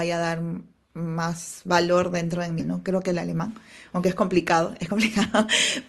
vaya a dar más valor dentro de mi ¿no? Creo que el alemán, aunque es complicado, es complicado,